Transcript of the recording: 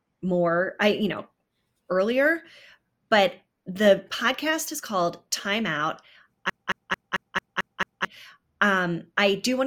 more. I, you know, earlier, but the podcast is called Time Out. I Um, I do want